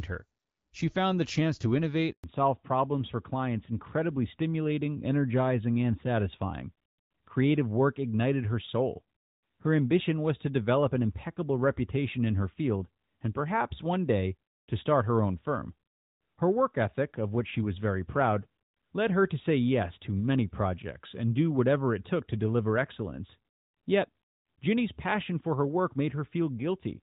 her. She found the chance to innovate and solve problems for clients incredibly stimulating, energizing, and satisfying. Creative work ignited her soul. Her ambition was to develop an impeccable reputation in her field and perhaps one day to start her own firm. Her work ethic, of which she was very proud, led her to say yes to many projects and do whatever it took to deliver excellence. Yet, Ginny's passion for her work made her feel guilty.